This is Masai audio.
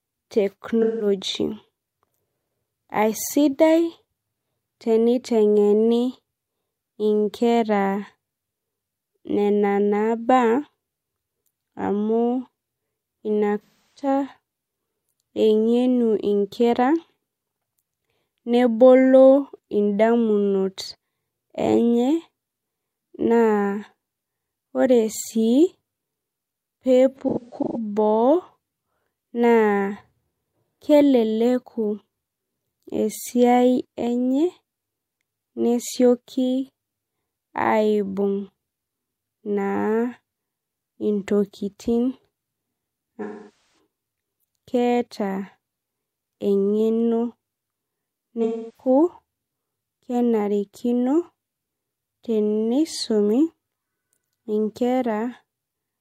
technology. Aisidai teniteng'eni inkera nena naa baa, amu inakata eng'enu inkera nebolo indamunot enye, naa ore si pepuku boo, naa keleleku esiai enye, nesioki aibung' naa intokiting keeta eng'eno. kenarikino tenisumi inkera